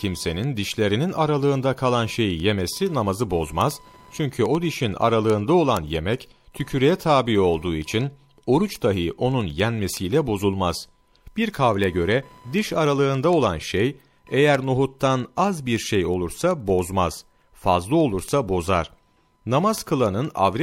kimsenin dişlerinin aralığında kalan şeyi yemesi namazı bozmaz. Çünkü o dişin aralığında olan yemek tükürüğe tabi olduğu için oruç dahi onun yenmesiyle bozulmaz. Bir kavle göre diş aralığında olan şey eğer nohuttan az bir şey olursa bozmaz.'' fazla olursa bozar. Namaz kılanın avret